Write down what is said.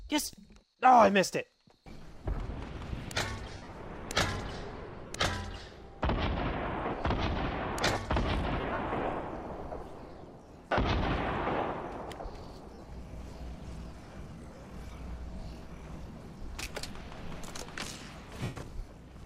yes! Oh, I missed it.